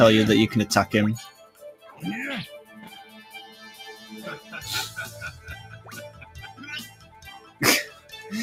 you that you can attack him?